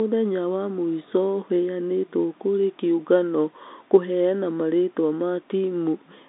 mũthenya wamũisho ũhĩanĩtwo kũrĩ kĩũngano kũheana marĩtwa ma timũ iria